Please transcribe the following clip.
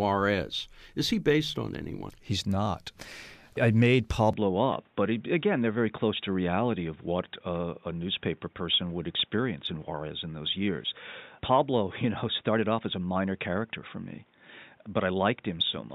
Juarez. Is he based on anyone? He's not. I made Pablo up, but it, again, they're very close to reality of what a newspaper person would experience in Juarez in those years. Pablo, you know, started off as a minor character for me, but I liked him so